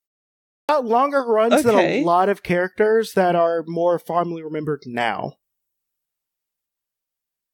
He got longer runs okay. than a lot of characters that are more fondly remembered now.